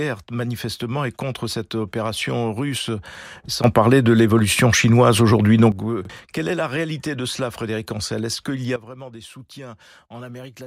guerre, manifestement, et contre cette opération russe, sans parler de l'évolution chinoise aujourd'hui. Donc euh, quelle est la réalité de cela, Frédéric Ancel Est-ce qu'il y a vraiment des soutiens en Amérique